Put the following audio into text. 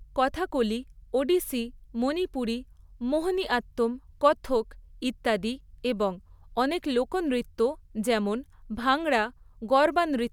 Kathakali Odissi Manipuri Mohiniyattam Kathak ইত্যাদি এবং অনেক লোকনৃত্য যেমন ভাঙড়া গরবা নৃত্য